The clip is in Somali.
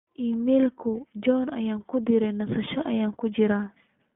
iimayl john ku deh nasasho aan ku jiraa